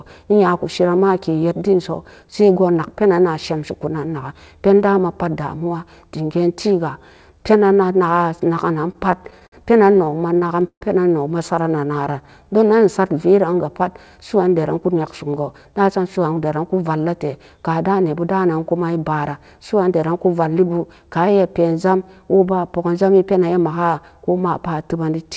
e nya ku seran ma a kee yed den so sai gu'n nak penan ma semse ko nan-na pen da ma pat pen da ma damuwa dem ga'an tee ga pen nan-na a naken nan pat penan nok ma naken a na ran penan nok sat vee ran- ga pat su'uandaran ku nek som goo da sam su'uandaran ku valla tee kaa dan nebu da nan e baran su'u daran ku valle too kan ma pee jam woo bu a poken jam e penan maka ran ko ma pat a teben e